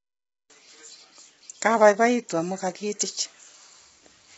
kabaibaitu amu kakitich